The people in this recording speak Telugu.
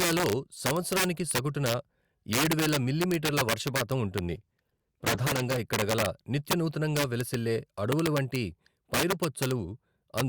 జిల్లాలో సంవత్సరానికి సగటున ఏడువేల మిల్లీమీటర్ల వర్షపాతం ఉంటుంది, ప్రధానంగా ఇక్కడ గల నిత్యనూతనంగా విలసిల్లే అడవులవంటి పైరుపచ్చలు